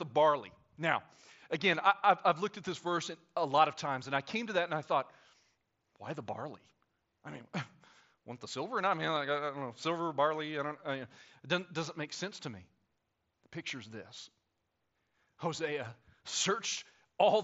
of barley. Now, again, I, have looked at this verse a lot of times and I came to that and I thought, why the barley? I mean, want the silver? And I mean, like, I don't know, silver, barley, I don't, I, it doesn't, doesn't make sense to me. The picture's this Hosea searched all